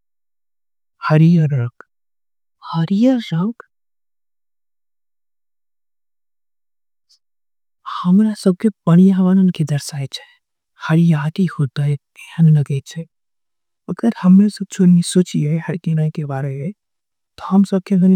हमरा के पसंद छीये हरियर रंग। हमरा के हरियाली के याद दिलात आय। हरियर रंग देख के जंगल के याद आवे। छीये हरियर रंग